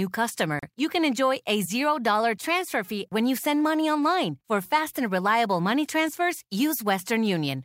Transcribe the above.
new customer, you can enjoy a $0 transfer fee when you send money online. For fast and reliable money transfers, use Western Union.